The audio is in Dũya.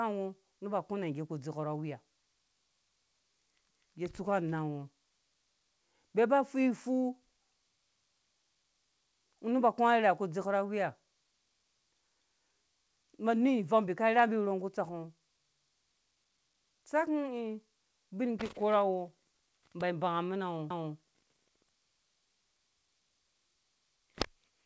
ngz neba kuna ngge kũ dzekɔ na wiya yei tduka anaa ngɔ mbi fupufu ngɔ neba kũ arherheha kũ dzekɔ rha wiya manu ni ivang mbi kai rambirɔ nggu utsakngɔ tsakũ ĩ ubin ki korha ngɔ mba banga amɛna ngɔ